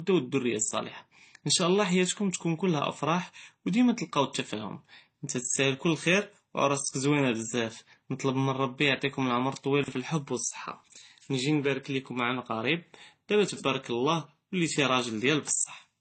ו אצאריה אסאלאחה, אינשאאללה חיאתכום תכון כולהא אפרח ו דימה תלקאוו אלתפאהום, אנט תסתהל כל כייר ו ראסכ זוינה בזאף, נטלב מן רבי יעטיכום מן אלעמר תויל פי אלחב ו אססה, נג'י נברכ לכום עלא קריב, דבא תברכ אללה, ולטי ראג'ל דיאל בסח.